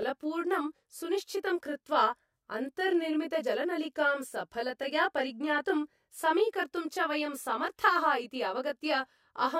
जलपूरणं सुनिश्चितं कृत्वा, अन्तर्निर्मितजलनलिकां सफलतया परिज्ञातुं, समीकर्तुं च वयं समर्थाः इति अवगत्य अहं